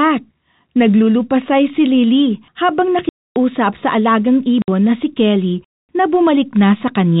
back. Naglulupasay si Lily habang nakikiusap sa alagang ibon na si Kelly na bumalik na sa kanya.